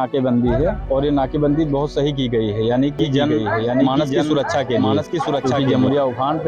नाकेबंदी है और ये नाकेबंदी बहुत सही की गई है यानी कि जन मानस की सुरक्षा के लिए क्योंकि जमुरिया उफान पे